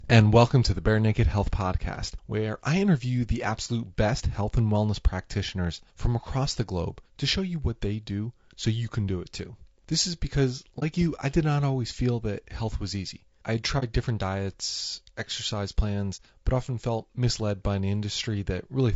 and welcome to the Bare Naked Health Podcast, where I interview the absolute best health and wellness practitioners from across the globe to show you what they do so you can do it too. This is because, like you, I did not always feel that health was easy. I had tried different diets, exercise plans, but often felt misled by an industry that really